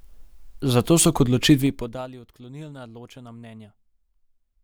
Zato so k odločitvi podali odklonilna ločena mnenja.